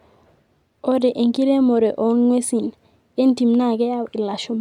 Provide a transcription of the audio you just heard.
ore enkiremore oong'uesi entim naa keyau ilashumpa